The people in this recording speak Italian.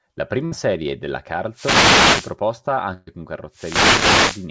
La prima serie della Carlton fu proposta anche con carrozzeria giardinetta.